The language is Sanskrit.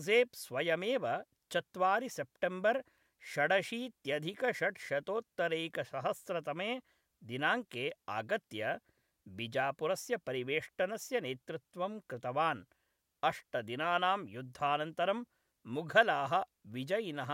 औरङ्गजेब् स्वयमेव चत्वारि सेप्टेम्बर् षडशीत्यधिकषड्शतोत्तरैकशस्रतमे दिनाङ्के आगत्य, बिजापुरस्य परिवेष्टनस्य नेतृत्वं कृतवान्, अष्टदिनानां युद्धानन्तरं मुघलाः विजयिनः